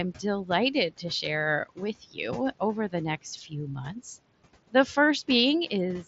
delighted to share with you over the next few months. The first being is